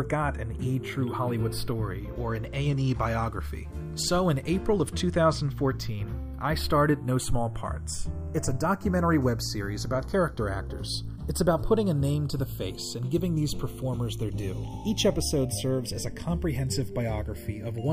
got an E True Hollywood story story or an A&E biography. So in April of 2014, I started No Small Parts. It's a documentary web series about character actors, it's about putting a name to the face and giving these performers their due. Each episode serves as a comprehensive biography of one